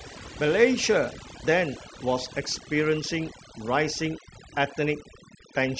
Malaysia then was experiencing rising ethnic